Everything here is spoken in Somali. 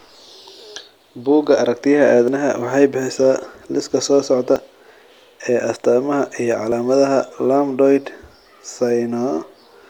Bugga Aaragtiyaha Aadanaha waxay bixisaa liiska soo socda ee astamaha iyo calaamadaha Lambdoid